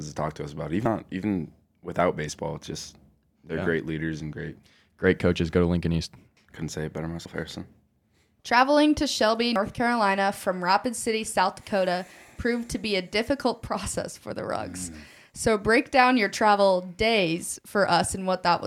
to talk to us about. Even not even without baseball. It's just they're yeah. great leaders and great great coaches. Go to Lincoln East. Couldn't say it better myself, Harrison. Traveling to Shelby, North Carolina from Rapid City, South Dakota proved to be a difficult process for the Rugs. Mm. So break down your travel days for us and what that